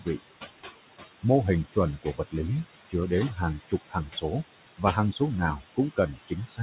vị mô hình chuẩn của vật lý chứa đến hàng chục hàng số và hàng số nào cũng cần chính xác